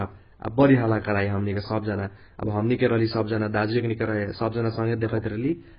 बरी हल्ला कराई हमनिके सबजना। अब हमनिके रहली सबजना दाजु एकनीके रहे सबजना संगे देखैत रहली